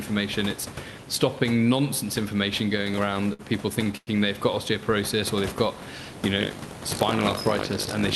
information. It's stopping nonsense information going around that people thinking they've got osteoporosis or they've got, you know, spinal arthritis and they should